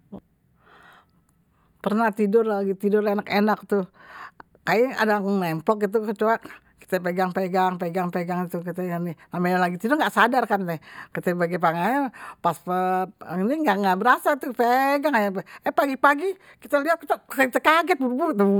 Pernah tidur lagi, tidur enak-enak tuh. Kayak ada yang nempok gtu kecoa, kite pegang-pegang, pegang-pegang. Namanya lagi tidur, nggak sadar kan, kite pas pegang, ini nggak berasa tuh pegang. Pagi-pagi kite lihat keceka-kekeke, buru-buru,